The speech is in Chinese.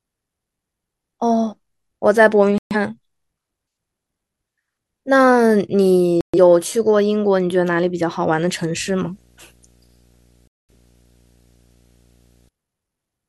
哦，我在伯明翰。那你有去过英国？你觉得哪里比较好玩的城市吗？